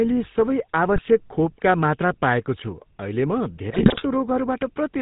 मैले सबै आवश्यक खोपका मात्रा पाएको छु। अहिले म धेरैजसो रोगहरूबाट